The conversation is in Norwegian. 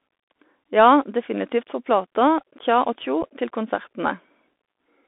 Ja, definitivt for plata, tja og tjo, til konsertene.